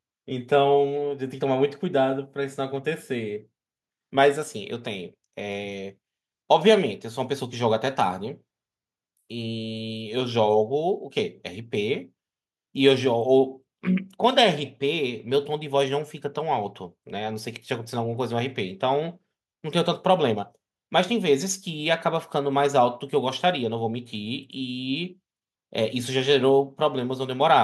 Então, a gente tem que tomar muito cuidado para isso não acontecer. Mas assim, eu tenho. Obviamente, eu sou uma pessoa que joga até tarde. E eu jogo o quê? RP. E eu jogo. Quando é RP, meu tom de voz não fica tão alto, né? A não ser que esteja acontecendo alguma coisa no RP. Então, não tenho tanto problema. Mas tem vezes que acaba ficando mais alto do que eu gostaria, não vou mentir. E é, isso já gerou problemas onde eu morava.